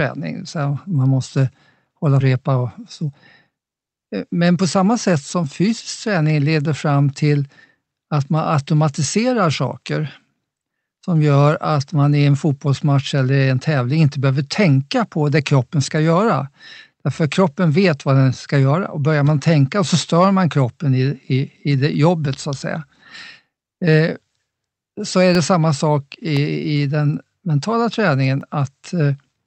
träning. Så man måste hålla upprepa och så. Eh, men på samma sätt som fysisk träning leder fram till att man automatiserar saker som gör att man i en fotbollsmatch eller i en tävling inte behöver tänka på det kroppen ska göra. Därför kroppen vet vad den ska göra och börjar man tänka så stör man kroppen i, i, i det jobbet så att säga. Eh, så är det samma sak i, i den mentala träningen att